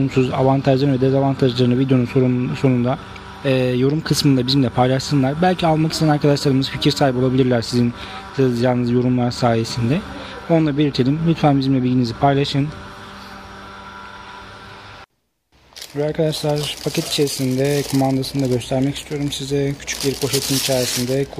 olumsuz avantajlarını ve dezavantajlarını videonun sonunda e, yorum kısmında bizimle paylaşsınlar. Belki almak isteyen arkadaşlarımız fikir sahibi olabilirler sizin yazacağınız yorumlar sayesinde. Onu da belirtelim. Lütfen bizimle bilginizi paylaşın. Ve arkadaşlar paket içerisinde kumandasını da göstermek istiyorum size. Küçük bir poşetin içerisinde